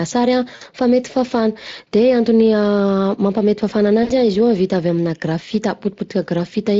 sary an, fa mety fafana, de antony an mampa mety fafana ananjy an, izy io an vita avy aminà grafita, potipotika grafita